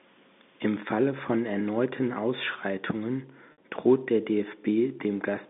Im Falle von erneuten Ausschreitungen droht der DFB dem